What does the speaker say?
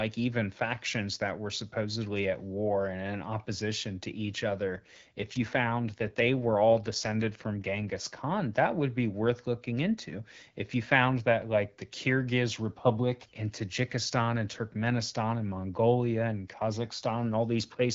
like even factions that were supposedly at war and in opposition to each other, if you found that they were all descended from Genghis Khan, that would be worth looking into. If you found that like the Kyrgyz Republic and Tajikistan and Turkmenistan and Mongolia and Kazakhstan and all these places,